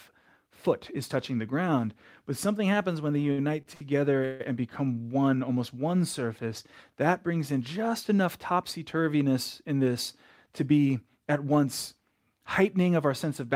foot is touching the ground. But something happens when they unite together and become one, almost one surface. That brings in just enough topsy turviness in this to be at once heightening of our sense of